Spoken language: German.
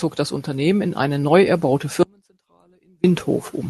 zog das Unternehmen in eine neu erbaute Windhof um.